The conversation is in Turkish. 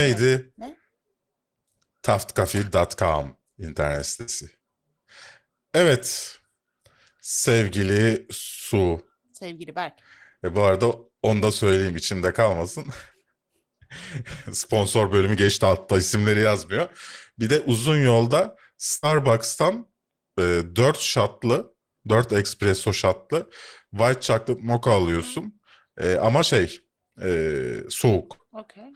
neydi? Ne? Taftcafe.com internet sitesi. Evet sevgili Su. Sevgili Berk. E bu arada onu da söyleyeyim içimde kalmasın. Sponsor bölümü geçti altta isimleri yazmıyor. Bir de uzun yolda Starbucks'tan e, 4 şatlı 4 espresso shotlı white chocolate mocha alıyorsun. E, ama şey e, soğuk. Okay.